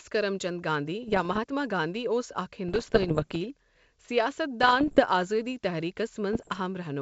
کَرَم چَنٛد گانٛدھی یا مَہاتما گانٛدھی اوس اَکھ ہِندوستٲنؠ ؤکیٖل، سِیاسَتھ دان تہٕ آزٲدی تٔحریٖکَس مَنٛز اَہَم رہنما۔